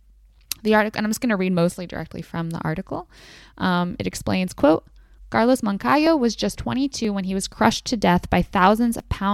The article, and I'm just going to read mostly directly from the article. Um, it explains, quote, Carlos Moncayo was just 22 when he was crushed to death by thousands of pounds